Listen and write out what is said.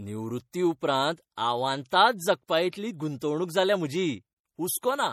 निवृत्ती उपरांत आवांताद जगपाइतली गुंतवणूक जाल्या म्हजी, हुस्को ना.